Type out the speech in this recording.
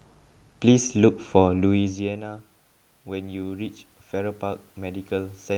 please look for Louisiana when you reach Farrer Park Medical Centre